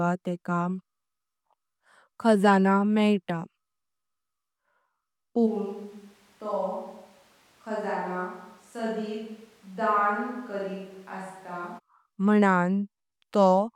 तेका खजाना मितय। पन तो तो खजाना साधीत दान करीत आस्ता मानन तो